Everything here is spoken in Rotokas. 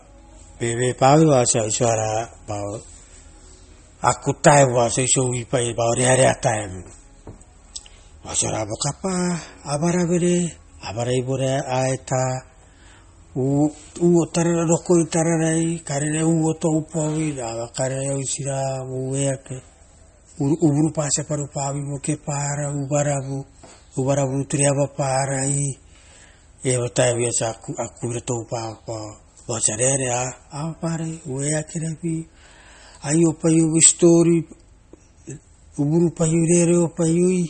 vevepara oisia vao akutaepa osia uvuipai vaoia rearoa uita, oasa vokapa, avaravere evoare aeta. Rokoi tararai uoto upoavoi, reva karerai oisiraga, uvurupasa parupavoi vo kepara, uvaravuruture avaparai veasia akukuvira toupavoiepao vao sia rearea avapara oeakeravi aio paio voi siposipo paovo uvurupaiei